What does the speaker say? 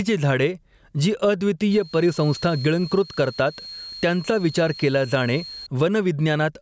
झाडे, जी अद्वितीय परिसंस्था गिळंकृत करतात, त्यांचा विचार केला जाणे वनविज्ञानात